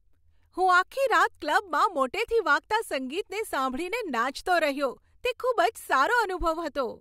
હું આખી રાત ક્લબમાં મોટેથી વાગતા સંગીતને સાંભળીને નાચતો રહ્યો. તે ખૂબ જ સારો અનુભવ હતો.